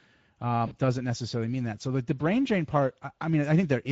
um, doesn't necessarily mean that. So the brain drain part, I, I, mean, I think there is